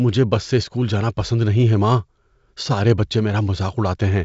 مجھے بس سے اسکول جانا پسند نہیں ہے، ماں۔ سارے بچے میرا مذاق اڑاتے ہیں۔